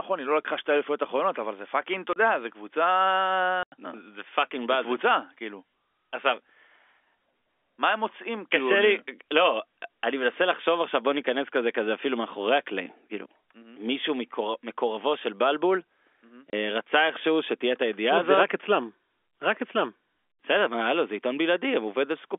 נכון, היא לא לקחה שתי אלפיות אחרונות, אבל זה פאקינג, אתה יודע, זה קבוצה... זה פאקינג באזל. קבוצה, כאילו. עכשיו, מה הם מוצאים קשה כאילו, לי לא אני מנסה לחשוב עכשיו בוא ניכנס כזה כזה אפילו מאחורי הקלעים כאילו mm-hmm. מישהו מקור, מקורבו של בלבול mm-hmm. רצה איכשהו שתהיה את הידיעה לא, הזאת. זה רק אצלם רק אצלם. בסדר מה הלו זה עיתון בלעדי הוא עובד על סקופים